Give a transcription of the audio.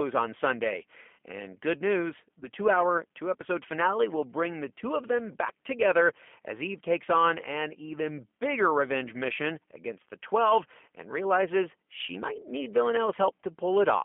on Sunday. And good news the two hour, two episode finale will bring the two of them back together as Eve takes on an even bigger revenge mission against the 12 and realizes she might need Villanelle's help to pull it